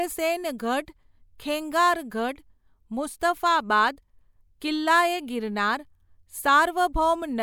Ugrasen Gadh, Khengar Gadh, Mustafabad, Killa e Girnar, સાર્વભૌમ